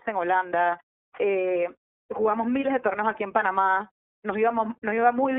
en Holanda, eh, jugamos miles de torneos aquí en Panamá, nos, iba muy